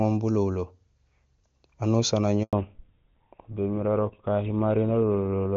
bulohulo anusaan añohoom ho bémiir arok kahi maré nalohulo lohulo